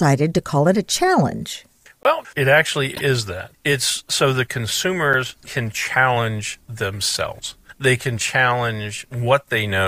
decided to call it a challenge. Well, it actually is that. It's so the consumers can challenge themselves. They can challenge what they know